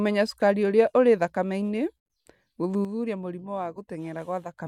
Kũmenya cukari ũrĩa ũrĩ thakame-inĩ, gũthuthuria mũrimũ wa gũtenyera gwa thakame,